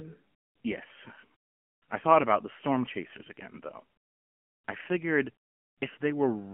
him. Yes. I thought about the storm chasers again, though. I figured if they were